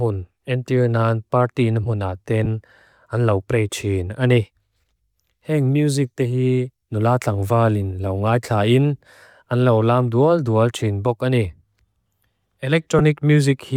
namun. Entiyonan parti namunaten anlau praecheen ani. Heng muzik tehi nulat langvalin lau ngai tlaa in. Anlau lam dual dual cheen bok ani. Elektrônik muzik